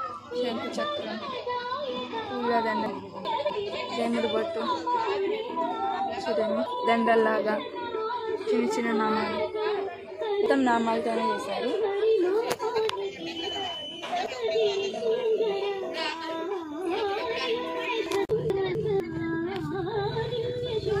శంకు చక్రం పూల దండలు దేవుడి బొట్టు చూడండి దండల్లాగా చిన్న చిన్న నామాలు మొత్తం నామాలతోనే చేశారు